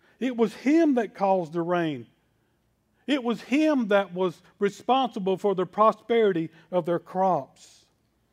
It was him that caused the rain. It was him that was responsible for the prosperity of their crops.